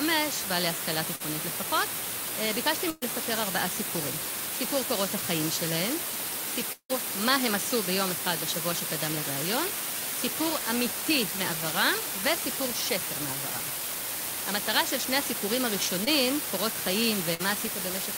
בעלי השכלה תיכונית לפחות. Uh, ביקשתי מהם לספר ארבעה סיפורים. סיפור קורות החיים שלהם, סיפור מה הם עשו ביום אחד בשבוע שקדם לראיון, סיפור אמיתי מעברם וסיפור שקר מעברם. המטרה של שני הסיפורים הראשונים, קורות חיים ומה עשית במשך